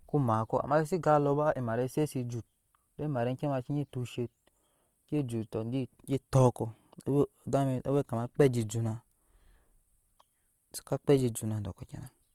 kuma ko amaseke si gan olɔɔ ba emae se se jut domi mare kema kenyi toshet si bi jut to ke tɔɔkɔ owɛ da ma ibe kpa ne kpɛ ji juna saka kpɛ ji juna duk ko kyena